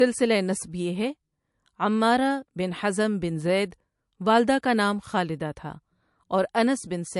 سلسلۂ نسب یہ ہے، عمارہ بن حزم بن زید والدہ کا نام خالدہ تھا اور انس بن